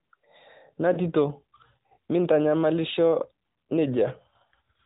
Natito mintanyamalisho nejia.